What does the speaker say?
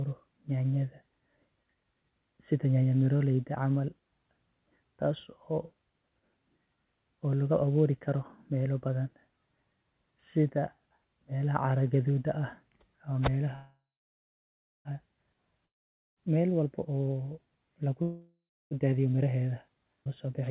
nyanyatha setha nyanyatha maroleey caml taaso oo loga abuurikaroh meela bathan setha meelaha caaro Gathoda aah, meelaha meel walboo lagu daatheeyoh miraheetha u so